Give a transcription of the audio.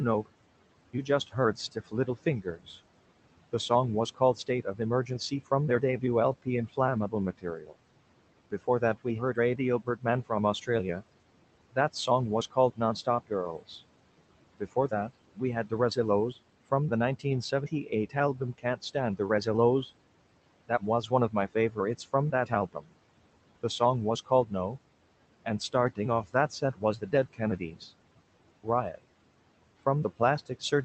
Nope. You just heard Stiff Little Fingers. The song was called State of Emergency from their debut LP Inflammable Material. Before that, we heard Radio Birdman from Australia. That song was called Nonstop Girls. Before that, we had The Rezilos from the 1978 album Can't Stand the Rezilos. That was one of my favorites from that album. The song was called No. And starting off that set was the Dead Kennedys. Riot. From the Plastic Surgery